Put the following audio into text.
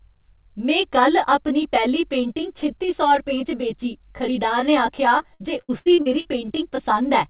में कल्ल अपनी पैह्ली पेंटिंग छित्ती सौ रपेंऽ च बेची। खरीदार ने आखेआ जे उस्सी मेरी पेंटिंग पसंद ऐ!